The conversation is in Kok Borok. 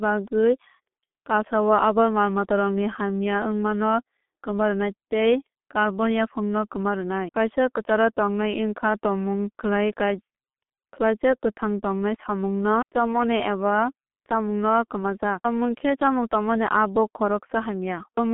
bagwi kósa o abo mal matarokni hamya wngmano kwma rwnai tei carbon yaphangno kwma rwnai. Kaisa kwcharo tongnai wngkha tongmung khai khlaijak kwthang tongnai samung no chongmani eba chamungno kwmajak. Tongmung khe chamung tangmani abo khoroksa hamya tongmung